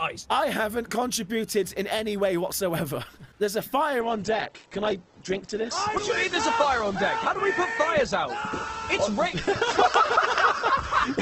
guys. I haven't contributed in any way whatsoever. There's a fire on deck. Can I drink to this? I what do you mean there's a fire on deck? How do we put fires out? It's oh. rain.